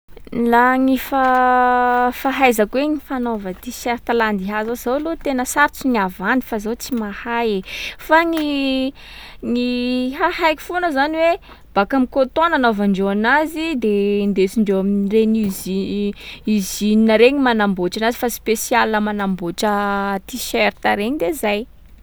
Laha gny fa- fahaizako hoe ny fanaova t-shirt landihazo, zaho loha tena sarotsy ny havandy fa zaho tsy mahay. Fa gny- gny ha- haiko foana zany hoe baka am'coton no anaovandreo anazy de indesindreo am'regny usi- i- usine regny manamboatry anazy, fa spécial magnamboatra t-shirt regny de zay.